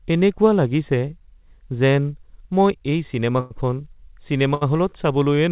এনেকুৱা লাগিছে যেন মই এই চিনেমাখন চিনেমা হলত চাবলৈয়ে